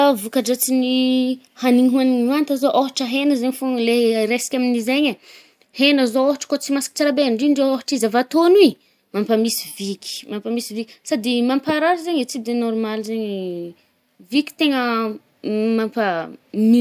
raha vokadratsin’ny hanigny hoanigny manta zao, ôhatra hegna zay fôgno le resaka amin’i zaigny e,hegna zao ôhatra kô tsy masaka tsara be, ndrindra ôhatra izy avy atogno igny, mampamisy viky mampamisy vi-, sady mamparary zaigny e. tsy de nôrmaly zaigny. Viky tegna mampa-misy